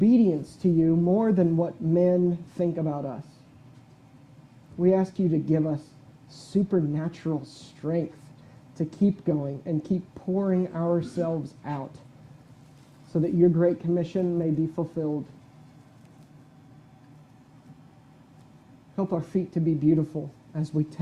obedience to you more than what men think about us. We ask you to give us supernatural strength to keep going and keep pouring ourselves out so that your great commission may be fulfilled. Help our feet to be beautiful as we